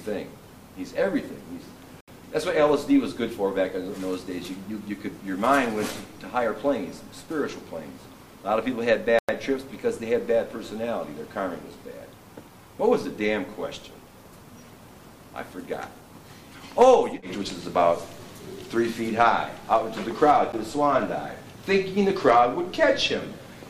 everything. He's everything. He's, that's what LSD was good for back in those days. You, you, you could, your mind went to higher planes, spiritual planes. A lot of people had bad trips because they had bad personality. Their karma was bad. What was the damn question? I forgot. Oh, which is about three feet high, out into the crowd, did a swan dive, thinking the crowd would catch him.